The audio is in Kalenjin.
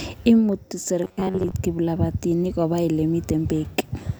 Imuti sirikalit kiplabatinik kopa olemi peek